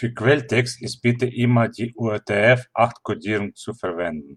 Quelltext ist bitte immer die UTF-acht-Kodierung zu verwenden.